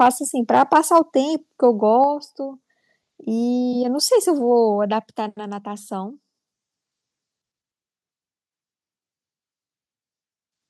faço assim pra passar o tempo que eu gosto. E eu não sei se eu vou adaptar na natação.